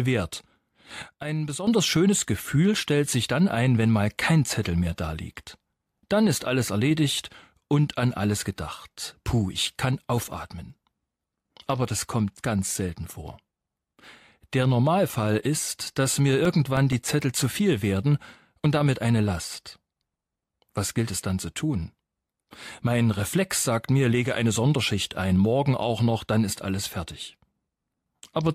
bewährt ein besonders schönes Gefühl stellt sich dann ein, wenn mal kein Zettel mehr da liegt. Dann ist alles erledigt und an alles gedacht. Puh, ich kann aufatmen. Aber das kommt ganz selten vor. Der Normalfall ist, dass mir irgendwann die Zettel zu viel werden und damit eine Last. Was gilt es dann zu tun? Mein Reflex sagt mir, lege eine Sonderschicht ein, morgen auch noch, dann ist alles fertig. Aber